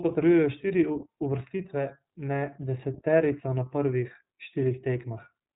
potrjujejo štiri uvrstitve me deseterico na prvih štirih tekmah.